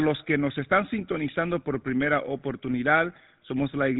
los que nos están sintonizando por primera oportunidad, somos la